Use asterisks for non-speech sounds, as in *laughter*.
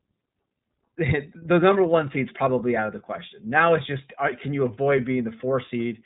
*laughs* the number one seed's probably out of the question. Now it's just uh, can you avoid being the four seed?